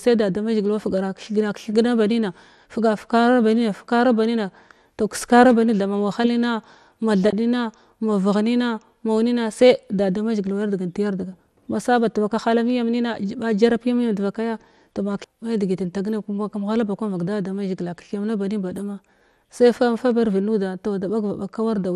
sai da damazhigil wa fugar kithegna kithina banin fuga fukara ba nima fukara barima toh kiskara banin thab ma ba wahalina ma thadina ma vigh nima mau nina sai da da mazhgil wa yard thant yardig ma sa bat vaka hala miyam nina ɓa jaraba miyam devakaya toh me digit intag nay kuma kum ghlala ba kwan vak da damazhigila kithekiyam na banin ba duma sai fan fabavvid nuda toh da ɓag vakag kawar